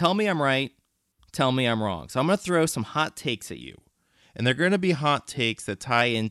Tell Me I'm Right, Tell Me I'm Wrong. So I'm going to throw some hot takes at you. And they're going to be hot takes that tie into